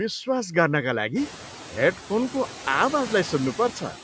विश्वास गर्नका लागि हेडफोनको आवाजलाई सुन्नुपर्छ।